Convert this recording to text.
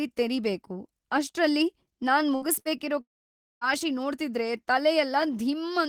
ತೆರಿಬೇಕು‌, ಅಷ್ಟ್ರಲ್ಲಿ ನಾನ್ ಮುಗಿಸ್ಬೇಕಿರೋ ರಾಶಿ ನೋಡ್ತಿದ್ರೆ ತಲೆಯೆಲ್ಲ ಧಿಮ್‌